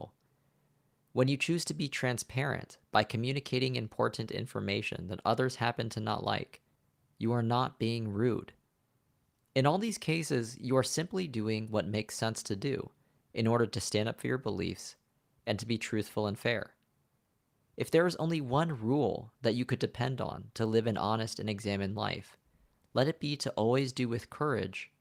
When you choose to be transparent by communicating important information that others happen to not like, you are not being rude. In all these cases, you are simply doing what makes sense to do in order to stand up for your beliefs and to be truthful and fair. If there is only one rule that you could depend on to live an honest and examined life, let it be to always do with courage